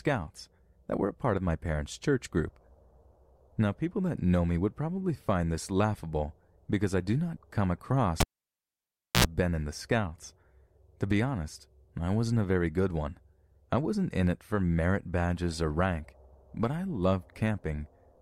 Scouts, that were a part of my parents' church group. Now, people that know me would probably find this laughable because I do not come across have been in the Scouts. To be honest, I wasn't a very good one. I wasn't in it for merit badges or rank but I loved camping,